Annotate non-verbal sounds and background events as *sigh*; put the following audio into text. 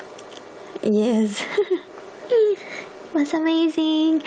yes *noise* that's amazing